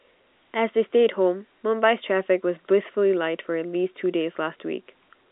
as they stayed home Mumbai's traffic was blissfully light for at least two days last week